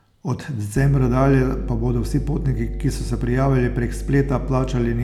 Od decembra dalje pa bodo vsi potniki, ki so se prijavili prek spleta, plačali